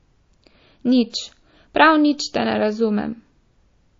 Nič, prav nič te ne razumem.